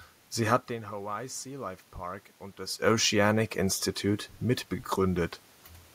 Sie hat den "Hawaii Sea Life Park" und das "Oceanic Institute" mitbegründet.